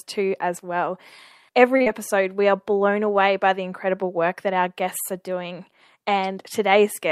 two as well. Every episode, we are blown away by the incredible work that our guests are doing. And today's